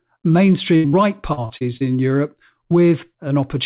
mainstream right parties in Europe with an